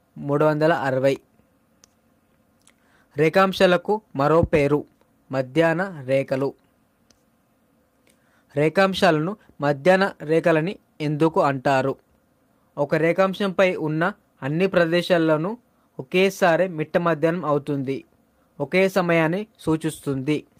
మూడు వందల అరవై రేఖాంశాలకు మరో పేరు మధ్యాహ్న రేఖలు రేఖాంశాలను మధ్యాహ్న రేఖలని ఎందుకు అంటారు ఒక రేఖాంశంపై ఉన్న అన్ని ప్రదేశాల్లోనూ ఒకేసారి మిట్ట మధ్యాహ్నం అవుతుంది ఒకే సమయాన్ని సూచిస్తుంది